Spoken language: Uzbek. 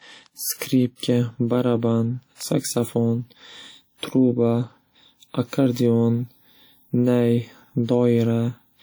Skripka, Baraban, Saksafon, Truba, Akkardion, Nay, Doira,